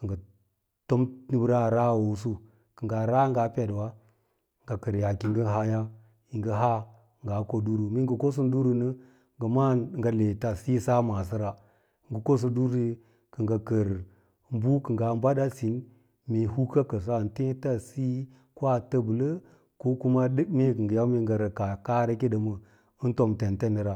ngɚ tom dura a ra’awo’usu, kɚ ngaa rala ngaa peɗiwa ngɚ kɚr yaa kiyi ngɚn haaya, yi ngɚ ma ngaa ko ɗuru, mee ngɚ durunɚ, ngɚ ma’an ngɚ le tassiyi sa maalora, ngɚ kosɚ ɗursiyo kɚ ngɚ kɚr bɚ kɚ ngaa baɗa sin, mee huka kɚsaa ɚn tee tassiyi ko a tɚblɚ ko kua mee ngɚ yau mee ngɚ rɚk kaareke ɗɚmɚ ɚn tom tentenara